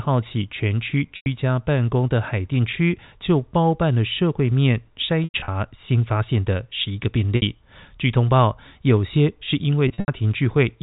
号起，全区居家办公的海淀区就包办了社会面筛查新发现的十一个病例。据通报，有些是因为家庭聚会